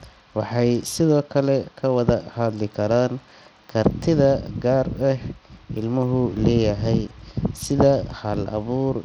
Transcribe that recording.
Waxay sidoo kale ka wada hadli karaan kartida gaar ah ee ilmuhu leeyahay, sida hal-abuur,